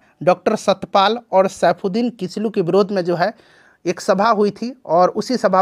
doctor Satpal और सैफुद्दीन किचलू के विरोध में जो है एक सभा हुई थी और उसी सभा